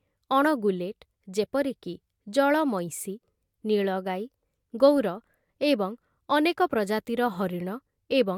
ungulate, ଯେପରିକି ଜଳ ମଇଁଷି, ନୀଳଗାଈ, ଗୌର ଏବଂ ଅନେକ ପ୍ରଜାତିର ହରିଣ ଏବଂ